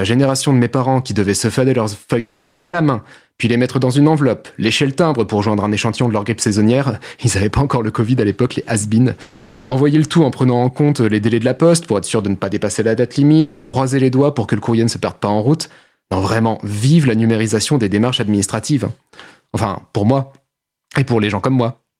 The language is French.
génération de mes parents qui devaient se fader leurs feuilles la main, puis les mettre dans une enveloppe, lécher le timbre pour joindre un échantillon de leur grippe saisonnière, ils n'avaient pas encore le Covid à l'époque, les has -been. envoyer le tout en prenant en compte les délais de la poste pour être sûr de ne pas dépasser la date limite croiser les doigts pour que le courrier ne se perde pas en route, non vraiment, vive la numérisation des démarches administratives. Hein. Enfin, pour moi, et pour les gens comme moi